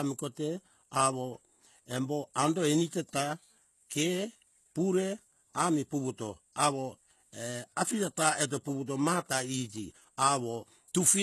ami kote awo embo ando ifi teta tie pure ami puvuto awo err afije ta eto puvuto mata iji awo tufia